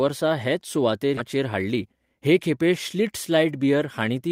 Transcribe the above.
वर्सा हेच सुवातेर माचयेर हाडली, हे खेपे श्लिट्झ लायट बियर हांणी ती